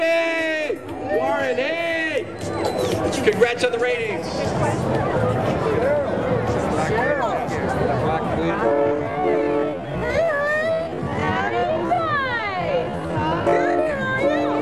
Congrats on the ratings.